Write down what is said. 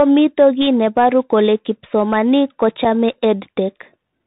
mito kiy neparu kole kipsomanik kochame EdTech